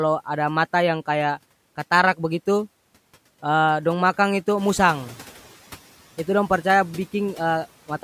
kalo ada mata yang kaya katarak bagitu dong makang itu musang itu dong parcaya biking mata